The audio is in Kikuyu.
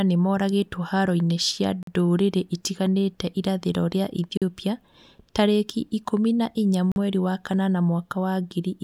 nĩmoragĩtwo haro-inĩ cia ndũrĩrĩ itiganĩte irathĩro rĩa Ethiopia tarĩki ikũmi na inya mweri wa kanana mwaka wa ngiri